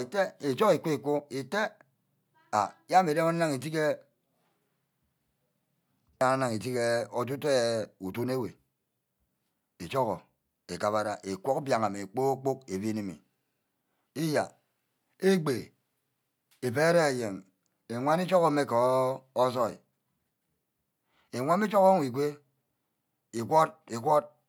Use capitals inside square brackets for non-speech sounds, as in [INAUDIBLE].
ítte. ijoho íku-íku îtte [NOISE] ah yene ame urem nnang udit enh. ujagna udit enh otu-otu udun ewe. íjoho igubara îkwo mbiaghamme kpor-kpork ìuu-nime. iye egbe ívere eyen iwan ijohome goor ojoí. íwan ijoho mme ígoi. egwad egwad